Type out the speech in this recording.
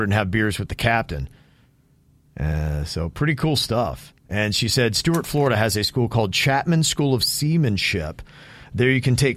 and have beers with the captain. Uh, so, pretty cool stuff. And she said, Stuart, Florida has a school called Chapman School of Seamanship there you can take